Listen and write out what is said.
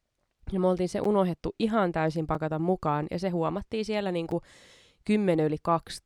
ja me oltiin se unohdettu ihan täysin pakata mukaan, ja se huomattiin siellä niin kuin 10 yli 12